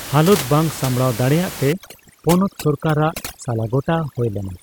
ᱦᱟᱞᱚᱛ ᱵᱟᱝ ᱥᱟᱢᱲᱟᱣ ᱫᱟᱲᱮᱭᱟᱜᱛᱮ ᱯᱚᱱᱚᱛ ᱥᱚᱨᱠᱟᱨᱟᱜ ᱥᱟᱞᱟᱜᱚᱴᱟ ᱦᱳᱭ ᱞᱮᱱᱟ ᱾